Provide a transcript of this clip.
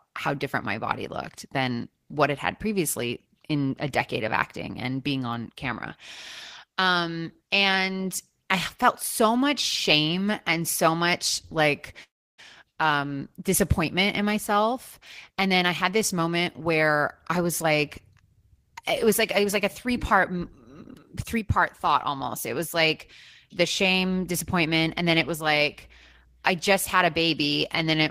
how different my body looked than what it had previously in a decade of acting and being on camera. Um, and I felt so much shame and so much like um, disappointment in myself. And then I had this moment where I was like, it was like it was like a three part three part thought almost. It was like the shame, disappointment, and then it was like I just had a baby, and then it